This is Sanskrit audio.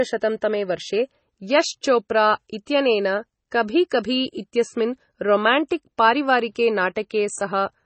तमे वर्षे, यश् चोप्रा इत्यनेन कभी कभी इत्यस्मिन् रोम्याण्टिक् पारिवारिके नाटके सः